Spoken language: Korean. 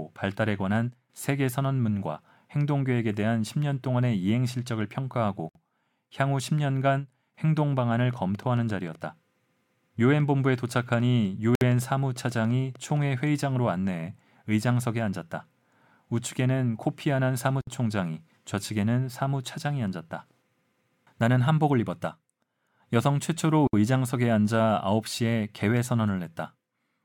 발달에 관한 세계 선언문과 행동 계획에 대한 10년 동안의 이행 실적을 평가하고 향후 10년간 행동 방안을 검토하는 자리였다. 유엔 본부에 도착하니 유엔 사무차장이 총회 회의장으로 안내해 의장석에 앉았다. 우측에는 코피아난 사무총장이, 좌측에는 사무차장이 앉았다. 나는 한복을 입었다. 여성 최초로 의장석에 앉아 9시에 개회 선언을 했다.